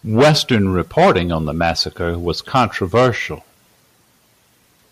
Western reporting on the massacre was controversial.